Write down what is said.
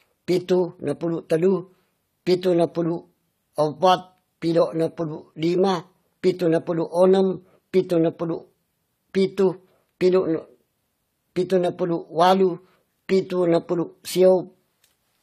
pitu depudu tedu pitu nepudu epat pido nepedu dima pitu nepedu onem pitu nepedu pitu pido ne pitu nepedu walu pitu nepedu siou